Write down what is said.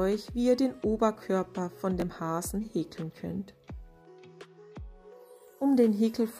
euch, wie ihr den Oberkörper von dem Hasen häkeln könnt. Um den Häkelvorgang